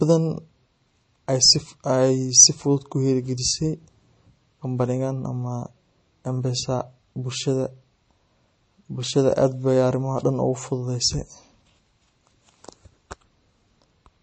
baadan ayeey sii fuduud kuu hiirgalise kampaniiyal ama mpesa bulshaada bulshaada aad beey arimaaha dhaan ogu fududeeyse.